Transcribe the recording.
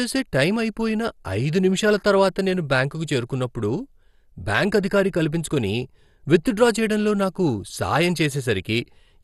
time అయిపోయిన ఐదు నిమిషాల తర్వాత నేను బ్యాంకుకు చేరుకున్నప్పుడు బ్యాంకు అధికారి కల్పించుకొని విత్డ్రా చేయడంలో నాకు సాయం చేసేసరికి